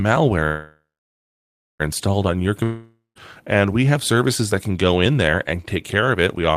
malware installed on your and we have services that can go in there and take care of it. We